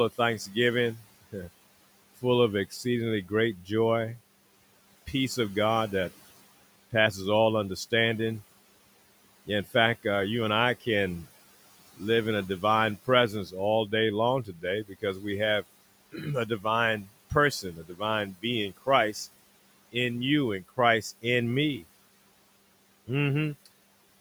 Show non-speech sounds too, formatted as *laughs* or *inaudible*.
of thanksgiving, *laughs* full of exceedingly great joy, peace of God that passes all understanding. in fact, uh, you and I can live in a divine presence all day long today because we have *clears throat* a divine person, a divine being, Christ in you and Christ in me. Mm-hmm